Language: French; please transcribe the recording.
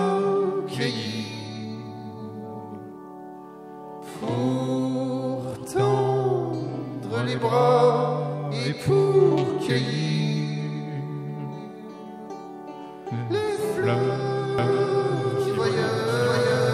t'accueillir. Pour tendre les bras et pour cueillir.